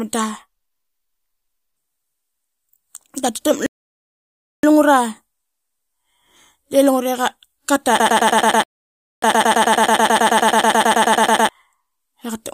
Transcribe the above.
mnda qatakmat nlungre de qatat